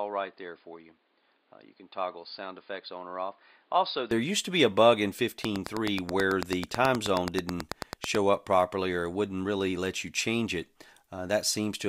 right there for you. Uh, you can toggle sound effects on or off. Also, there used to be a bug in 15.3 where the time zone didn't show up properly or wouldn't really let you change it. Uh, that seems to